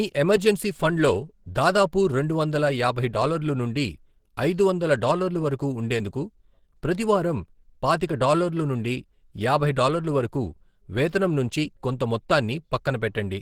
Emergency ఫండ్లో దాదాపు రెండువందల యాభై డాలర్లు నుండి ఐదు వందల డాలర్లు వరకు ఉండేందుకు ప్రతి వారం పాతిక డాలర్లు నుండి యాభై డాలర్లు వరకు వేతనం నుంచి కొంత మొత్తాన్ని పక్కన పెట్టండి.